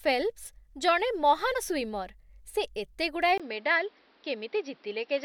Phelps ଜଣେ ମହାନ swimmer. ସେ ଏତେଗୁଡ଼ାଏ ମେଡାଲ କେମିତି ଜିତିଲେ